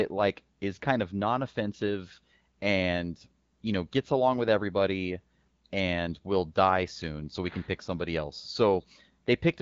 that like is kind of non-offensive and you know gets along with everybody and will die soon, so we can pick somebody else. So they picked